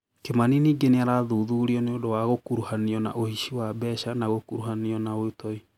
Kimani ningĩ nĩarathuthurio nĩũndũ wa gũkuruhanio na ũici wa mbeca na gũkuruhanio na ũtoi